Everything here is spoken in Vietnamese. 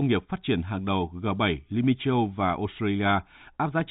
nghiệp phát triển hàng đầu G7, Liên minh châu và Australia áp giá